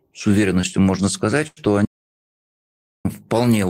с уверенностью можно сказать, что вполне